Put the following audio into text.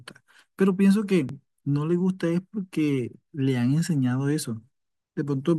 Pero pienso que no le gusta es porque le han enseñado eso. De pronto